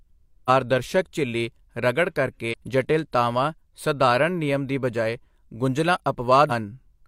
ਪਾਰਦਰਸ਼ਕ ਝਿਲੀ ਰਗੜ ਕਰਕੇ ਜਟਿਲਤਾਵਾਂ ਸਧਾਰਨ ਨਿਯਮ ਦੀ ਬਜਾਏ ਗੁੰਝਲਾਂ ਅਪਵਾਦ ਹਨ।